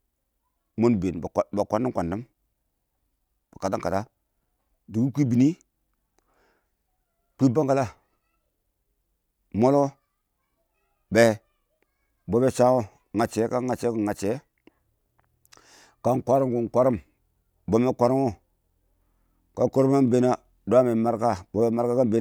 mɔn been ba kwaldim kwaddim ma katin kədə dibi kwi bɪnɪ kʊn bankala, mɔlɔ bɛ bɔbbɛ cham wɔ kɪma ngacchiyɛ kɔ ngaccdiyɛ kɪma marka kɔ iɪng marka kɪma kwarim kɔ iɪng kwarim, bɔɔmɛ kwarim wɔ kə kwarim ingbeen na bɔbbɛ marka kə marka ingbeen